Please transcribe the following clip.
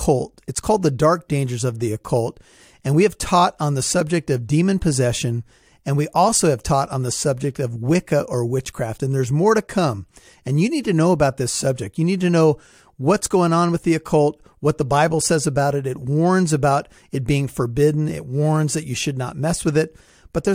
occult, it's called The Dark Dangers of the Occult. And we have taught on the subject of demon possession and we also have taught on the subject of Wicca or witchcraft, and there's more to come. And you need to know about this subject. You need to know what's going on with the occult, what the Bible says about it. It warns about it being forbidden, it warns that you should not mess with it. But there's